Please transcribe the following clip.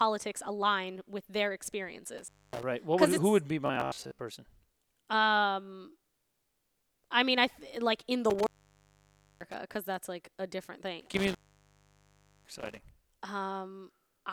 politics align with their experiences? right. What would, who would be my opposite person? Um, I mean, I th- like in the because that's like a different thing. Um, I